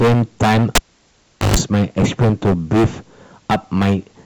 same time use my experience to beef up my